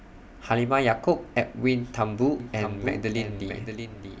Halimah Yacob Edwin Thumboo and Madeleine Lee